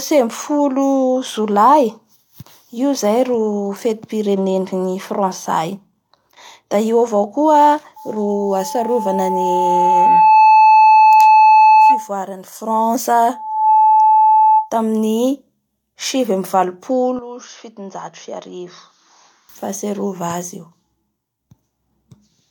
ambin'ny folo jolay zay ro fetimpirenena Frantsay da io avao koa roahatsiarovana ny fivoaran'ny Frantsa tamin'ny sivy ambin'ny valopolo sy fitonjato sy arivo fahatsiarova azy.